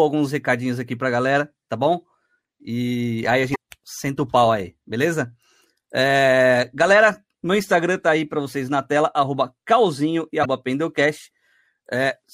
alguns recadinhos aqui pra galera, tá bom? E aí a senta o pau aí, beleza? É, galera, meu Instagram tá aí para vocês na tela, arroba calzinho e arroba pendelcast. É,